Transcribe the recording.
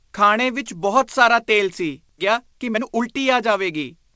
ਖਾਣੇ ਵਿੱਚ ਬਹੁਤ ਸਾਰਾ ਤੇਲ ਸੀ ਲੱਗਿਆ ਕਿ ਮੈਨੂੰ ਉਲਟੀ ਆ ਜਾਵੇਗੀ।